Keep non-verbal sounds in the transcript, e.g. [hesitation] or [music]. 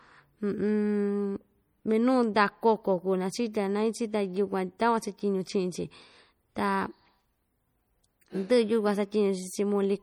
[hesitation] minuu ndaꞌa kokon kuu ñachite nanai‑chi ta yukuan takuan chatyiñu chiꞌin‑chi ta ndɨꞌɨ yukuan satyiñu‑chi chiꞌin muli